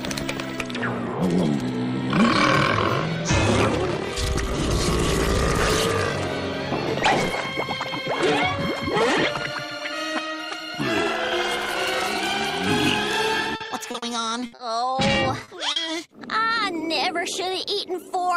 I ever should have eaten for.